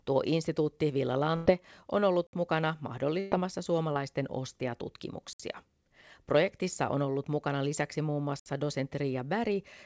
Tuo instituutti Villa Lante on ollut mukana mahdollistamassa suomalaisten ostiatutkimuksia. Projektissa on ollut mukana lisäksi muun muassa dosentti Riia Bäri,